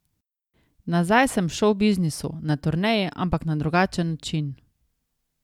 Nazaj sem v šovbiznisu, na turneji, ampak na drugačen način.